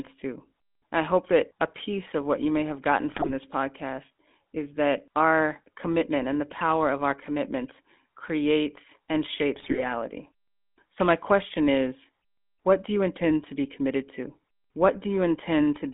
too. I hope that a piece of what you may have gotten from this podcast is that our commitment and the power of our commitments creates and shapes reality. So, my question is what do you intend to be committed to? What do you intend to